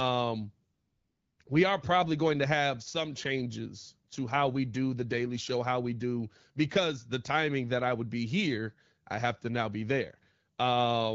um, we are probably going to have some changes to how we do the daily show, how we do because the timing that I would be here, I have to now be there. Um,